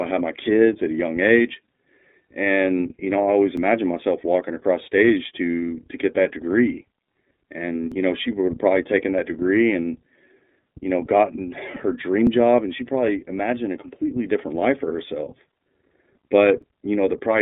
I had my kids at a young age. And, you know, I always imagine myself walking across stage to to get that degree. And, you know, she would have probably taken that degree and, you know, gotten her dream job and she probably imagined a completely different life for herself. But, you know, the